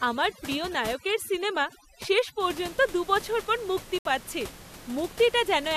আমার প্রিয় নায়কের সিনেমা শেষ পর্যন্ত দু বছর পর মুক্তি পাচ্ছে, মুক্তিটা যেন